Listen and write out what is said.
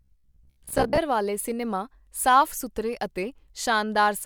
ਸਦਰ ਵਾਲੇ ਸਿਨੇਮੇ ਸਾਫ ਸੁਥਰੇ ਅਤੇ ਸ਼ਾਨਦਾਰ